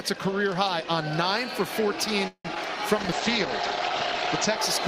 that's a career high, on 9 for 14 from the field. The Texas